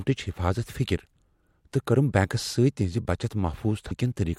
حفاظتٕچ فکر تہٕ کٔرٕم بینکس سۭتۍ تہنز بچت محفوظ تھاونہٕ کین طریقن